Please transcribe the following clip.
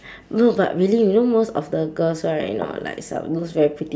no but really you know most of the girls right you know like some~ those very pretty